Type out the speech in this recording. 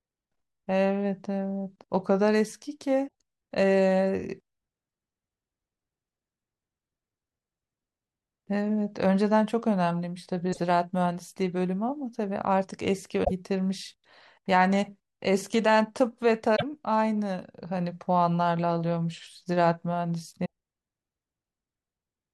Evet evet. O kadar eski ki. Ee, evet. Önceden çok önemliymiş tabii ziraat mühendisliği bölümü ama tabii artık eski yitirmiş. Yani eskiden tıp ve tarım aynı hani puanlarla alıyormuş ziraat mühendisliği.